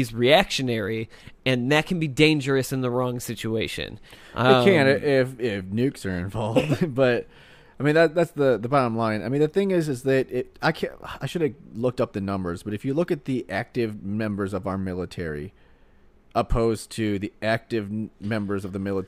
reactionary, and that can be dangerous in the wrong situation. Um, it can um, if if nukes are involved, but I mean that that's the the bottom line. I mean the thing is is that it I can I should have looked up the numbers, but if you look at the active members of our military opposed to the active members of the